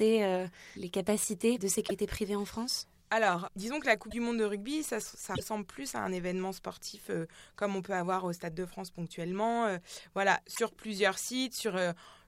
tester les capacités de sécurité privée en France alors, disons que la Coupe du Monde de rugby, ça, ressemble plus à un événement sportif comme on peut avoir au Stade de France ponctuellement, voilà, sur plusieurs sites, sur